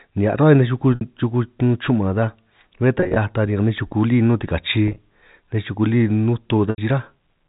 nihia' ruhua nej chuku chuku chu'man ta, bé ta 'hiaj ta riñan nej chuku lí nnún tikachi, nej chuku lí nnún to ta chiráj.